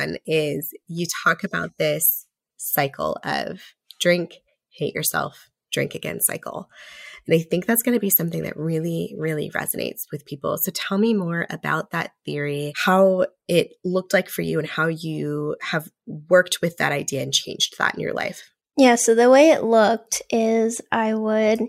is you talk about this cycle of drink, hate yourself, drink again cycle. And I think that's going to be something that really, really resonates with people. So tell me more about that theory, how it looked like for you, and how you have worked with that idea and changed that in your life. Yeah, so the way it looked is I would